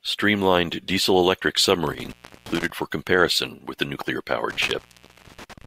Streamlined diesel-electric submarines for comparison with the nuclear-powered